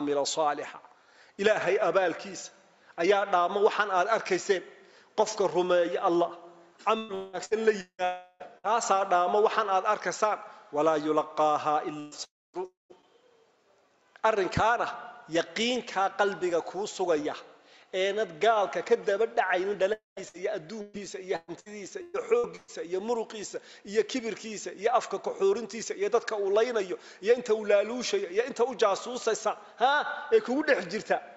wacamila saalixa ilaahay abaalkiisa ayaa dhaamo waxaan aad arkayseen qofka rumeeya allah camal wanaagsan la yimaada kaasaa dhaamo waxaan aad arkaysaan walaa yulaqaahaa ila saabiruun arrinkaana yaqiinkaa qalbiga kuu sugaya ند قالك كده بدع ينو دلال كيسة يا أدون كيسة يا هنتديسة يا حو كيسة يا مرو كيسة يا كبر كيسة يا أفك كحور تيسة يا دتك أولين أيه يا أنت أولالوش يا أنت أجاسوس أيسا ها يكون نحجرتها